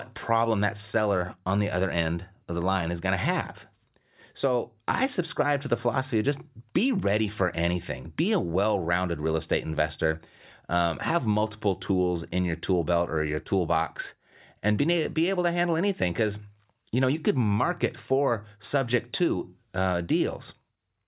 problem that seller on the other end of the line is gonna have. So I subscribe to the philosophy of just be ready for anything. Be a well-rounded real estate investor. Um, have multiple tools in your tool belt or your toolbox and be, be able to handle anything because you know you could market for subject to uh, deals